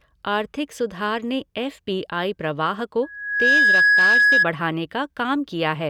आर्थिक सुधार ने एफ़ पी आई प्रवाह को तेज़ रफ़्तार से बढ़ाने का काम किया है।